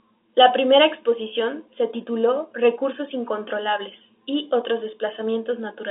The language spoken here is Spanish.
La primera exposición se tituló "Recursos incontrolables y otros desplazamientos